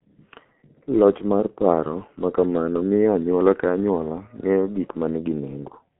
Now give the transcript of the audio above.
Loch mar paro ma kamano miyo anyuola ka anyuola ng’eyo gik ma nigi nengo .